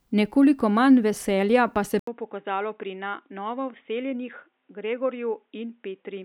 Nekoliko manj veselja pa se bo pokazalo pri na novo vseljenih Gregorju in Petri.